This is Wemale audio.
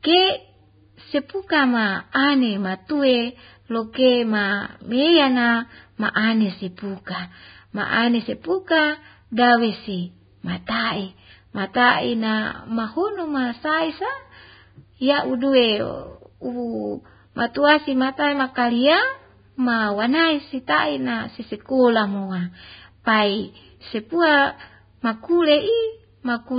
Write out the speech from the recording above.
ke sepu kama ane matue loke ma meiyana ma'ane sipuka ma'ane sepuka dawese mata'i mata'ina mahunu ma sai sa ya'uduwe u matuwasi matae makalia mau wanai sitaina sisikola moa pai sepua makule'i makule